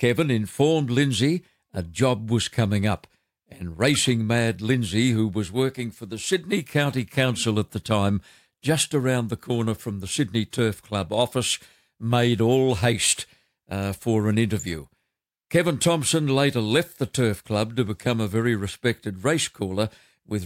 Kevin informed Lindsay a job was coming up, and racing mad Lindsay, who was working for the Sydney County Council at the time, just around the corner from the Sydney Turf Club office, made all haste uh, for an interview. Kevin Thompson later left the Turf Club to become a very respected race caller with